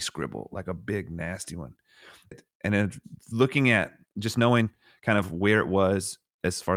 scribble, like a big nasty one. it, and it, looking at just knowing kind of where it was as far